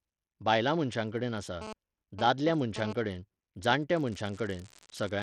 बायलां मनश्यांकडेन आसा, दादल्या मनश्यांकडेन, जाणट्या मनश्यांकडेन,